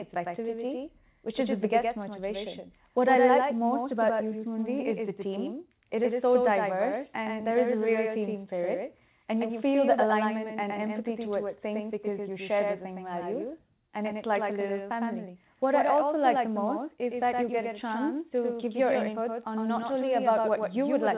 its effectivity, which is the biggest motivation. What I like most about Jus Mundi is the team. It is so diverse and there is a real team spirit and you feel the alignment and empathy towards things because you share the same values and it's like a little family. What I also like the most is that you get a chance to give your inputs on not only about what you would like